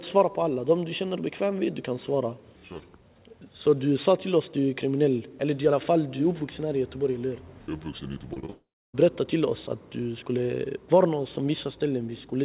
inte svara på alla. De du känner dig bekväm vid, du kan svara. Så du sa till oss du är kriminell. Eller i alla fall, du är uppvuxen här i Göteborg, eller hur? Jag är uppvuxen i Göteborg, berättade till oss att du skulle varna oss om vissa ställen vi skulle